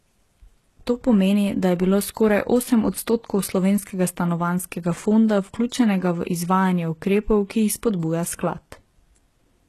To pomeni, da je bilo skoraj osem odstotkov slovenskega stanovanjskega fonda vključenega v izvajanje ukrepov, ki jih spodbuja sklad.